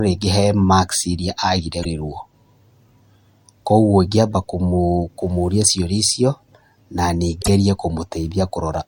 rĩngĩ he marks iria agire gwĩkĩrĩrwo. Kuoguo ingĩamba kũmũria ciũria icio, na ningĩ ngerie kũmũteithia kũrora